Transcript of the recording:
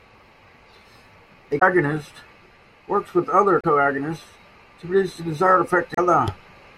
A co-agonist works with other co-agonists to produce the desired effect together.